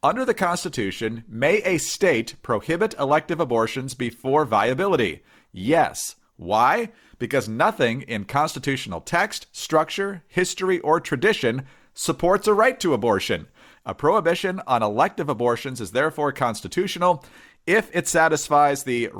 Under the Constitution, may a state prohibit elective abortions before viability? Yes. Why? Because nothing in constitutional text, structure, history, or tradition supports a right to abortion. A prohibition on elective abortions is therefore constitutional if it satisfies the